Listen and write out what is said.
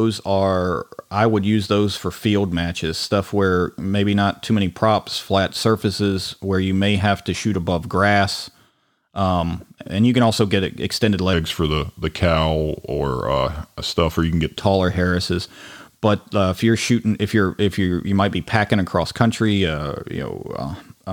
those are I would use those for field matches, stuff where maybe not too many props, flat surfaces where you may have to shoot above grass. Um, and you can also get extended legs for the the cow or uh, stuff, or you can get taller Harrises. But uh, if you're shooting, if you're if you you might be packing across country, uh, you know, uh,